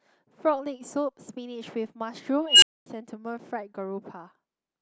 Frog Leg Soup Spinach with Mushroom Chrysanthemum Fried Garoupa